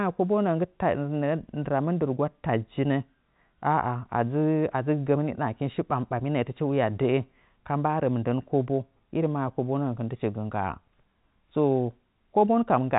mahyaa koboo nəə ramɨn dɨ rugwa tajjijjinə ah ah a dzɨ gəgəmɨn i ndɨɗa shi ɓam ɓami nəə tɨchi waa dəə, irin mahyaa obounəngən tɨchi gɨ ngga'a. To, kobon kam ngga